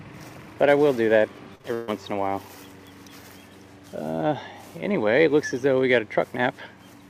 but I will do that every once in a while. Uh, anyway, it looks as though we got a truck nap